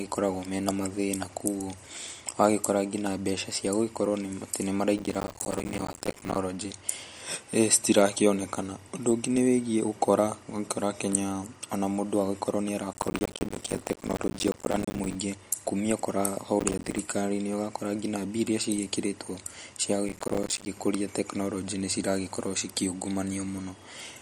magĩkoragwo mena mathĩna, kogwo ũragĩkora nginya mbeca cia gũgĩkorwo nĩ maraingĩra ũhoro-inĩ wa tekinoronjĩ citirakĩonekana. Ũndũ ũngĩ nĩ wĩgiĩ ũkora. Ũgakora Kenya ona mũndũ agĩkorwo nĩ arakũria kĩndũ kĩa tekinoronjĩa ũkora nĩ mũingĩ. Kumia ũkora kũrĩa thirikari-inĩ ũgakora nginya mbia iria cigĩkĩrĩtwo cia gũgĩkorwo cigĩkũria tekinoronjĩ nĩ ciragĩkorwo cikiungumanio mũno.